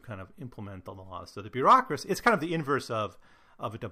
kind of implement the laws. So the bureaucracy, it's kind of the inverse of of a